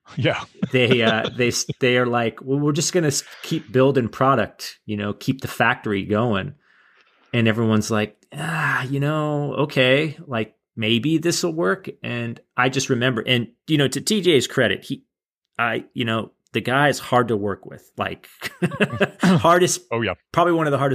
Yeah. they uh, they they are like, well, we're just gonna keep building product, you know, keep the factory going, and everyone's like, ah, you know, okay, like maybe this will work. And I just remember, and you know, to TJ's credit, he, I, you know, the guy is hard to work with, like hardest. Oh yeah, probably one of the hardest